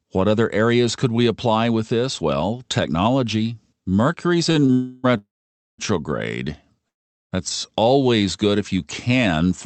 What other areas could we apply with this? Well, technology. Mercury's in retrograde. That's always good if you can